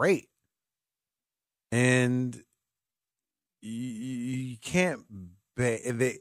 great. And you, you can't, because